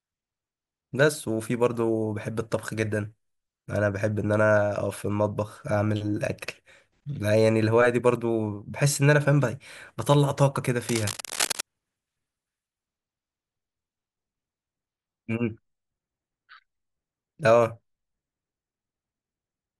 بس وفي برضو بحب الطبخ جدا انا بحب ان انا اقف في المطبخ اعمل الاكل لا يعني الهواية دي برضو بحس ان انا فاهم بقى بطلع طاقة كده فيها مم. اه